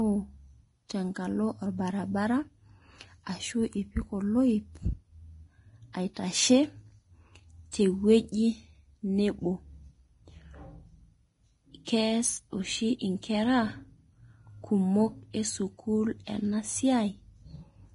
tenkalo orbaribara ashu ipik oloip aitashe tewueji nebo. Kees oshi inkera kumok esukul enasiai